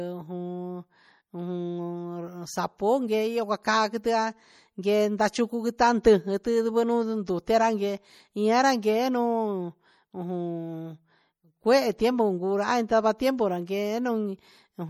sapon iyo sacaa tucu quiti can nde ca chucu gutanti iti nuun ta re ne ranyee un cuehe tiempo cuu ra sava tiempo ra yee cuu